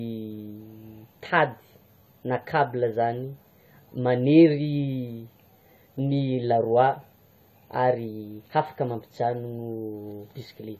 tady na cable zany manery ny larôa ary hafaka mampijanona bisikileta.